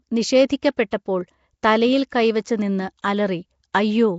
നിഷേധിക്കപ്പെട്ടപ്പോൾ തലയിൽ കൈവച്ചു നിന്ന് അലറി അയ്യൊ